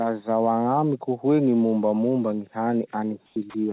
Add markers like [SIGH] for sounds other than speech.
[NOISE] Lazao agnamiko hoe gny mombamomba gny hany [NOISE] agny Silia?